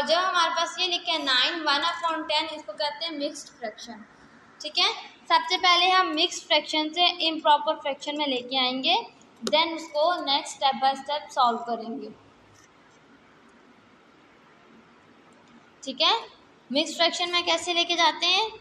जब हमारे पास ये लिखा है नाइन वन अपॉइंट टेन इसको कहते हैं मिक्सड फ्रैक्शन ठीक है सबसे पहले हम मिक्स फ्रैक्शन से इम्प्रॉपर फ्रैक्शन में लेके आएंगे देन उसको next step by step solve करेंगे ठीक है मिक्स फ्रैक्शन में कैसे लेके जाते हैं